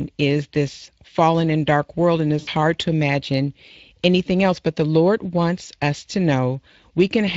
is this fallen and dark world, and it's hard to imagine anything else. But the Lord wants us to know we can